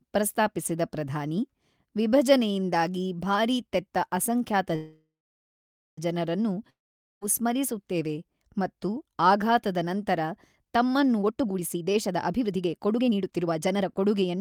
ಪ್ರಸ್ತಾಪಿಸಿದ ಪ್ರಧಾನಿ, ವಿಭಜನೆಯಿಂದಾಗಿ ಭಾರಿ ತೆತ್ತ ಅಸಂಖ್ಯಾತ ಜನರನ್ನು ಸ್ಮರಿಸುತ್ತೇವೆ ಮತ್ತು ಆಘಾತದ ನಂತರ ತಮ್ಮನ್ನು ಒಟ್ಟುಗೂಡಿಸಿ ದೇಶದ ಅಭಿವೃದ್ಧಿಗೆ ಕೊಡುಗೆ ನೀಡುತ್ತಿರುವ ಜನರ ಕೊಡುಗೆಯನ್ನು